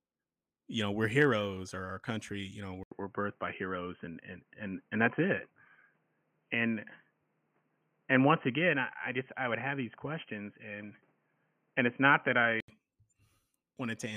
you know we're heroes, or our country, you know, we're, we're birthed by heroes, and and and and that's it, and and once again, I, I just I would have these questions, and and it's not that I wanted to